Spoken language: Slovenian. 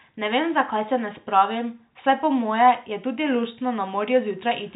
Ne vem, zakaj se ne spravim, saj po moje je tudi luštno na morju zjutraj